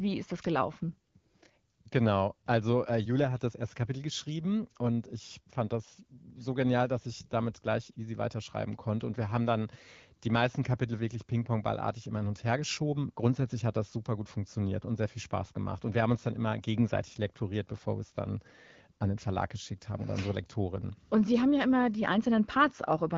ist das gelaufen? Genau, also äh, Julia hat das erste Kapitel geschrieben und ich fand das so genial, dass ich damit gleich easy weiterschreiben konnte. Und wir haben dann die meisten Kapitel wirklich ping-pong-ballartig immer hin und her geschoben. Grundsätzlich hat das super gut funktioniert und sehr viel Spaß gemacht. Und wir haben uns dann immer gegenseitig lektoriert, bevor wir es dann an den Verlag geschickt haben oder unsere Lektorin. Und Sie haben ja immer die einzelnen Parts auch